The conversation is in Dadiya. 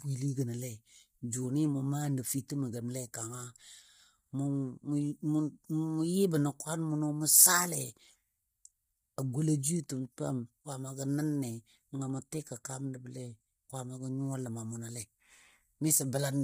bwiligɔle jʊnɨ mʊ maa nəfitəmo gəmele kanga mʊ yɨbɔ nə kwan mʊnɔ mʊ saalei, a gola jwiyetəm twam Kwaamagɔ nən ne nəngɔ mʊ tika kaam nəble, Kwaamago nyuwa ləma mʊnɔle. Miso bəlanle